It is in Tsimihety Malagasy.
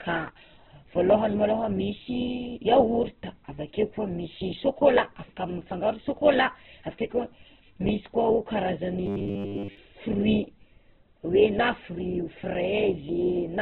ka, voalohany malôha misy: yaorta, avekeo koa misy sôkôlà, afaka mifangaro sôkôla, avakeo koa misy koa karazany fruit hoe na fruit frezy na